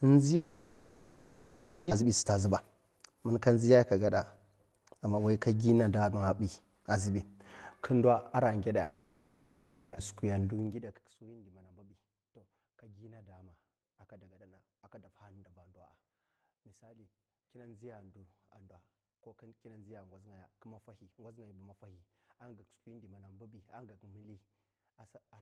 Inb nzi zhebi sata a' zheba man ka nziya a' ka geda a' man ka nziya ka geda man ka fi nadama a' zhebi a' ra geda skwiya a' ngidakeka skwi a' man a' mbibi ka gi nadama a' kade gadana a' kade fahan nduva misali indziya a ndo ko kiuna ndziya a ngoz nagaya mana mbibi a'